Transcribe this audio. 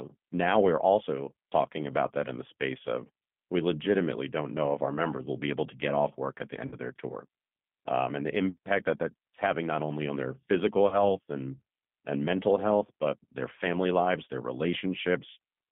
now we're also talking about that in the space of we legitimately don't know if our members will be able to get off work at the end their tour. Um, and the impact that that's having not only on their physical health and and mental health, but their family lives, their relationships,